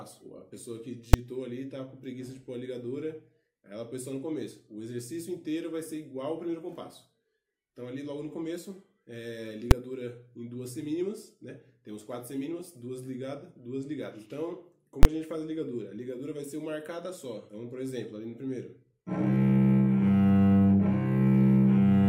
compasso. A pessoa que digitou ali está com preguiça de pôr a ligadura, ela pôs só no começo. O exercício inteiro vai ser igual ao primeiro compasso. Então ali logo no começo, é, ligadura em duas semínimas, né? Temos quatro semínimas, duas ligadas, duas ligadas. Então como a gente faz a ligadura? A ligadura vai ser uma arcada só. Então, por exemplo, ali no primeiro.